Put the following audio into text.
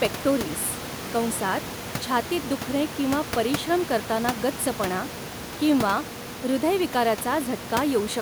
pectoris कंसात छातीत दुखणे किंवा परिश्रम करताना गच्चपणा किंवा हृदयविकाराचा झटका येऊ